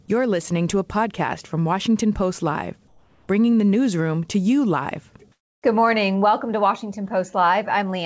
You're listening to a podcast from Washington Post Live, bringing the newsroom to you live. Good morning. Welcome to Washington Post Live. I'm Leigh